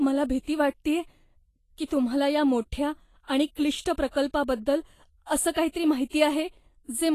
मला भीती वाटतेय की तुम्हाला या मोठ्या आणि क्लिष्ट प्रकल्पाबद्दल असं काहीतरी माहित आहे, जे